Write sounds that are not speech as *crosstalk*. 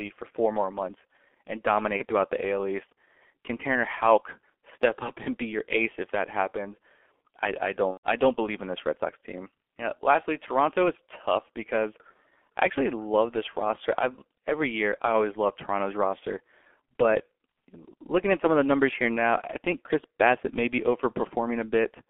for four more months and dominate throughout the AL East? Can Tanner Houck step up *laughs* and be your ace if that happens? I, I don't I don't believe in this Red Sox team. Yeah, lastly, Toronto is tough because I actually love this roster. I every year I always love Toronto's roster, but looking at some of the numbers here now, I think Chris Bassitt may be overperforming a bit.